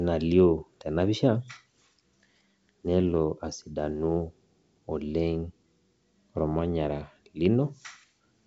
enalio tenapisha nelo asidani oleng ormanyara lino